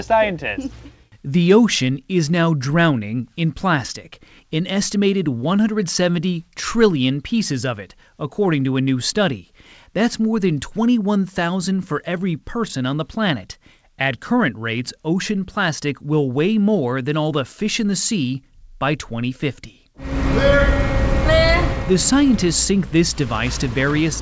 scientist. The ocean is now drowning in plastic, an estimated 170 trillion pieces of it, according to a new study. That's more than 21,000 for every person on the planet. At current rates, ocean plastic will weigh more than all the fish in the sea by 2050. Clear. Clear. The scientists sink this device to various